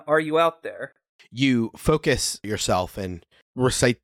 are you out there? You focus yourself and recite